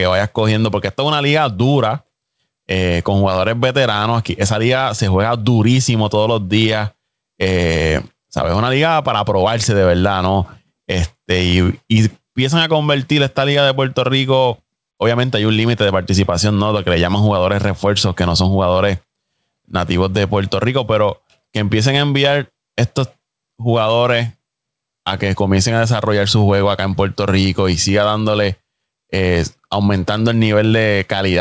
que vayas cogiendo, porque esta es una liga dura, eh, con jugadores veteranos. Aquí, esa liga se juega durísimo todos los días. Eh, ¿Sabes? Una liga para probarse de verdad, ¿no? Este, y, y empiezan a convertir esta liga de Puerto Rico. Obviamente hay un límite de participación, ¿no? Lo que le llaman jugadores refuerzos, que no son jugadores nativos de Puerto Rico, pero que empiecen a enviar estos jugadores a que comiencen a desarrollar su juego acá en Puerto Rico y siga dándole, eh, aumentando el nivel de calidad,